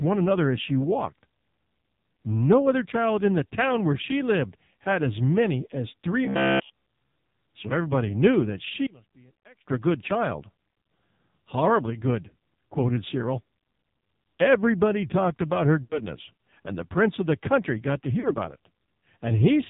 one another as she walked. No other child in the town where she lived had as many as three medals, so everybody knew that she must be an extra good child. Horribly good, quoted Cyril. Everybody talked about her goodness, and the prince of the country got to hear about it. And he